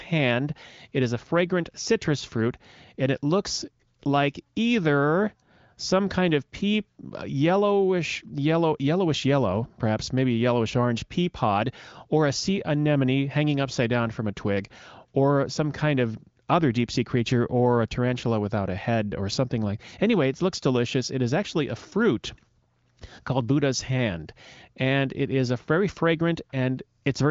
Hand. It is a fragrant citrus fruit, and it looks like either some kind of pea yellowish yellow yellowish yellow perhaps maybe yellowish orange pea pod or a sea anemone hanging upside down from a twig or some kind of other deep sea creature or a tarantula without a head or something like. Anyway, it looks delicious. It is actually a fruit called Buddha's hand, and it is a very fragrant and it's very